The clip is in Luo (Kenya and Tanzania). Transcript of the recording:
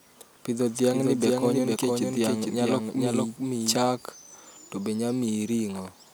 Pidho dhiang' ni be konyo nikech dhiang' nyalo miyi chak to be nyalo miyi ring'o